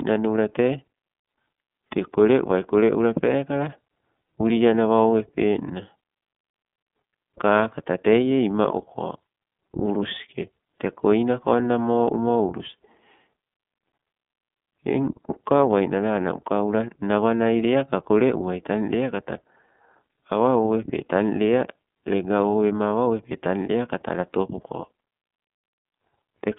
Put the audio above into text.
nanula te, te kole uwai, kole ula pekala uli annawa owepenna, kakata teie ima uko. Ulus ke, tee koina konna mo umo, ulus, eng uka uwai nalana uka ula nawanaileka kole umai, tang lea kata, awa owepe tang lea lega owema awa owepe, tang lea kata latopuko, teka